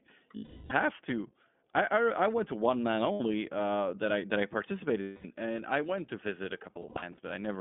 you have to. I, I, went to one LAN only uh, that I that I participated in, and I went to visit a couple of LANs, but I never